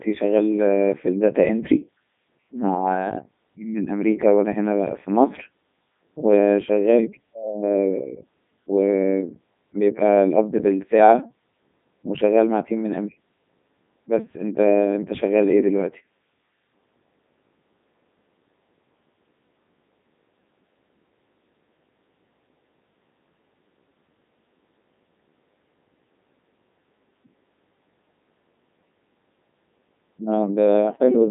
شغال آه، في الداتا انتري مع آه، تيم من امريكا وانا هنا بقى في مصر وشغال كده آه، وبيبقى القبض بالساعه وشغال مع تيم من امريكا بس انت انت شغال ايه دلوقتي اه ده حلو